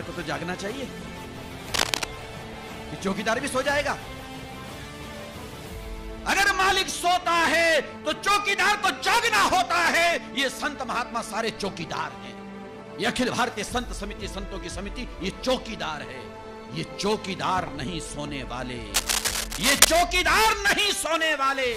को तो जागना चाहिए कि चौकीदार भी सो जाएगा अगर मालिक सोता है तो चौकीदार को जागना होता है ये संत महात्मा सारे चौकीदार हैं ये अखिल भारतीय संत समिति संतों की समिति ये चौकीदार है ये चौकीदार नहीं सोने वाले ये चौकीदार नहीं सोने वाले